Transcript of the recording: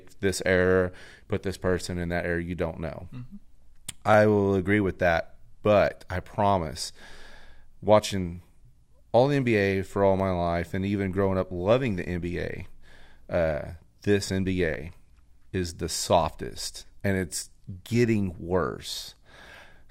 take this error, put this person in that error. You don't know. Mm-hmm. I will agree with that, but I promise, watching all the NBA for all my life, and even growing up loving the NBA, uh, this NBA is the softest, and it's getting worse.